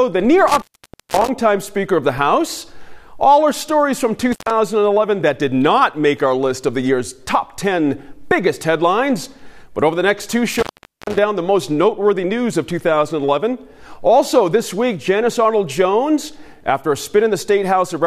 the near longtime Speaker of the House. All are stories from 2011 that did not make our list of the year's top 10 biggest headlines. But over the next two down the most noteworthy news of 2011. Also, this week, Janice Arnold Jones, after a spin in the State House of